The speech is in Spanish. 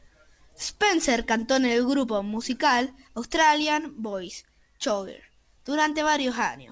Spencer cantó en el grupo musical "Australian Boys Choir" durante varios años.